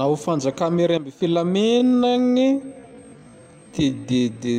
Nao fanjaka miremby filaminagne! Ty didy